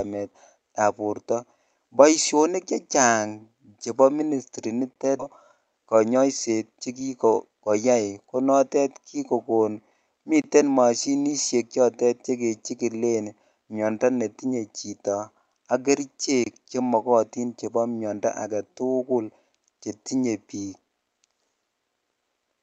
chametab borto, boishonik chechang chebo ministri nitet konyoiset chekikoyai ko notet kikokon miten moshinishek chotet che kechikilen miondo netinye chito ak kerichek chemokotin chebo miondo aketukul chetinye biik.